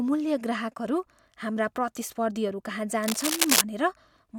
बहुमूल्य ग्राहकहरू हाम्रा प्रतिस्पर्धीहरूकहाँ जान्छन् भनेर